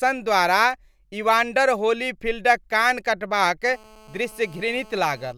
द्वारा इवांडर होलीफ़ील्डक कान काटबाक दृश्य घृणित लागल।